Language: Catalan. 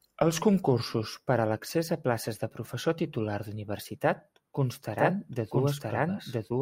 Els concursos per a l'accés a places de professor titular d'universitat constaran de dues proves.